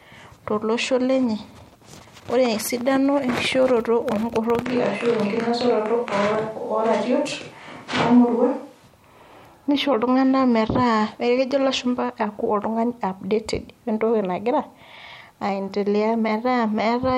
tolosho lenye. Wore esidano enkishooroto oonkoroki arashu enkinosunoto ooratiot oomuruan, nisho iltunganak metaa neeku kejo ilashumba oltungani updated entoki nakira aendelea metaa meetae